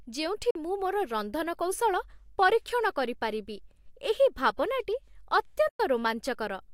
ଯେଉଁଠି ମୁଁ ମୋର ରନ୍ଧନ କୌଶଳ ପରୀକ୍ଷଣ କରିପାରିବି, ଏହି ଭାବନାଟି ଅତ୍ୟନ୍ତ ରୋମାଞ୍ଚକର।